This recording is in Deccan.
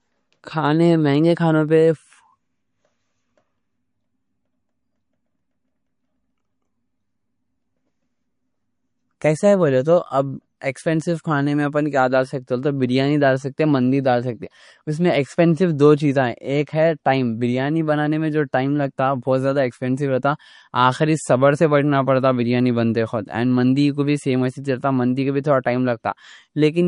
کھانے مہنگے کھانوں پہ کیسا ہے بولے تو۔ اب کھانوں میں اپن کیا ڈال سکتے، تو بریانی ڈال سکتے ہیں، مندی ڈال سکتے ہیں۔ اس میں ایکسپینسیو دو چیزاں ہیں، ایک ہے ٹائم۔ بریانی بنانے میں جو ٹائم لگتا، بہت زیادہ رہتا۔ مندی کو بھی سیم ایسی چلتا، مندی کو بھی تھوڑا ٹائم لگتا، لیکن